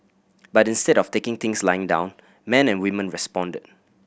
but instead of taking things lying down men and women responded